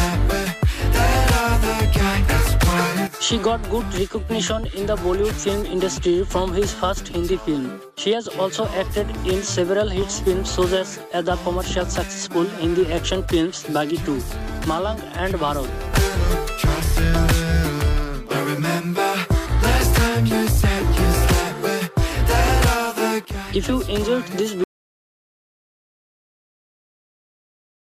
She got good recognition in the Bollywood film industry from his first Hindi film. She has also acted in several hit films such as the commercial successful Hindi action films Baggy 2, Malang and Bharat. If you enjoyed this video, channel